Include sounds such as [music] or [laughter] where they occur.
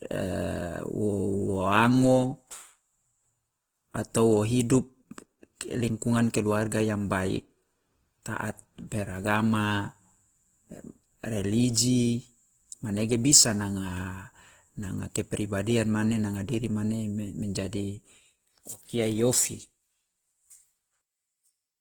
[hesitation] wo wo wango atau wo hidup ke- lingkungan keluarga yang baik, taat beragama, religi, manege bisa nanga kepribadian mane nanga diri mane menjadi o kia i ofi.